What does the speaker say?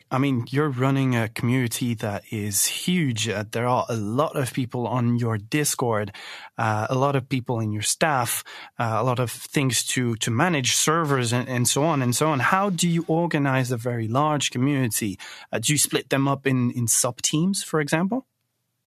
I mean, you're running a community that is huge. Uh, there are a lot of people on your Discord, uh, a lot of people in your staff, uh, a lot of things to, to manage, servers, and, and, so on and so on. How do you organize a very large community? do you split them up in, in sub teams, for example?